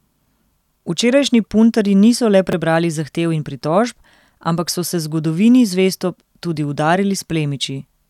Včerajšnji puntarji niso le prebrali zahtev in pritožb, ampak so se zgodovini zvesto tudi udarili s plemiči.